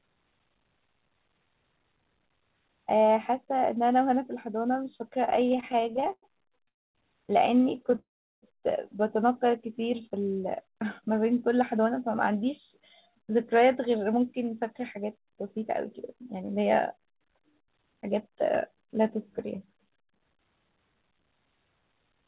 آه، حاسة إن أنا وأنا في الحضانة مش فاكرة أي حاجة لاني كنت بتنقل كتير في ال... ما بين كل حضانه فما عنديش ذكريات غير ممكن فاكره حاجات بسيطه قوي كده يعني اللي هي حاجات لا تذكر يعني